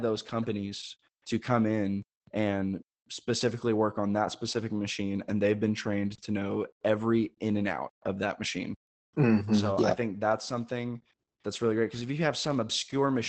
those companies to come in and specifically work on that specific machine and they've been trained to know every in and out of that machine. Mm-hmm, so yeah. I think that's something that's really great because if you have some obscure